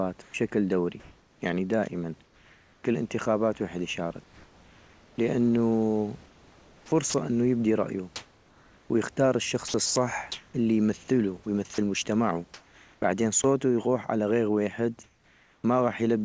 بشكل دوري يعني دائما كل انتخابات ويحد يشارك - لانو فرصة انو يبدي رأيو ، ويختار الشخص الصح الي يمثلو ويمثل ويمثل مجتمعو بعدين صوتو يغوح لغيغ ويحد ما غاح يلبي